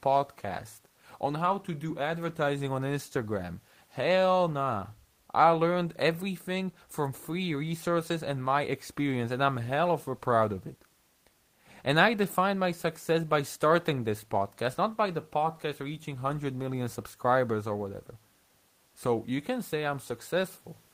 podcast, on how to do advertising on Instagram. Hell nah. I learned everything from free resources and my experience, and I'm hell of a proud of it. And I define my success by starting this podcast, not by the podcast reaching 100 million subscribers or whatever. So you can say I'm successful.